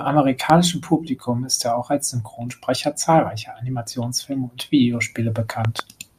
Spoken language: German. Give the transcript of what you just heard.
amerikanischen Publikum ist er auch als Synchronsprecher zahlreicher Animationsfilme und Videospiele bekannt.